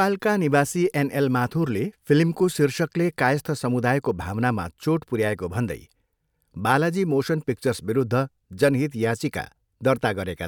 भोपालका निवासी एनएल माथुरले फिल्मको शीर्षकले कायस्थ समुदायको भावनामा चोट पुर्याएको भन्दै बालाजी मोसन पिक्चर्सविरुद्ध जनहित याचिका दर्ता गरेका